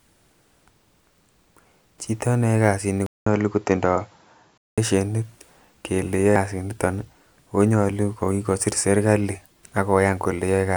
chito neyoe kasit nii konyolu kotindoi leshenit kele yoe kasit niton nii ako nyolu ko kikosir sirkali akoyan kole yoe